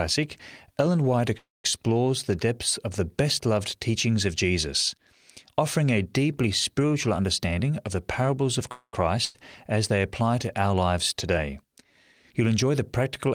classic, Ellen White explores the depths of the best loved teachings of Jesus, offering a deeply spiritual understanding of the parables of Christ as they apply to our lives today. You'll enjoy the practical